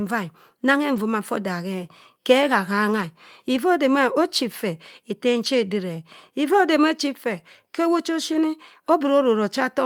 nua, ananghe nvoma ffo odaghe e. khe gha aghangha e. iffa ode me, da ochi ffe, atem che dire e. iffa ode me ochi ffe kha ewu cho oshini obro ororr ochatok